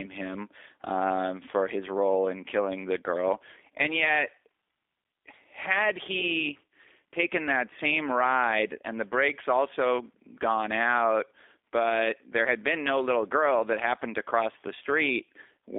him um, for his role in killing the girl. And yet, had he taken that same ride and the brakes also gone out but there had been no little girl that happened to cross the street